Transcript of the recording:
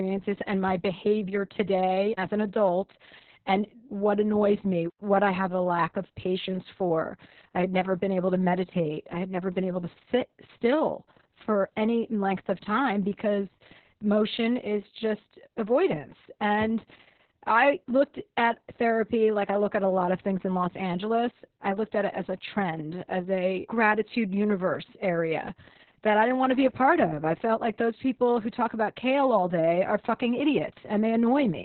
experiences and my behavior today as an adult and what annoys me, what I have a lack of patience for. I had never been able to meditate, I had never been able to sit still for any length of time because motion is just avoidance. And I looked at therapy like I look at a lot of things in Los Angeles. I looked at it as a trend, as a gratitude universe area that I didn't want to be a part of. I felt like those people who talk about kale all day are fucking idiots and they annoy me.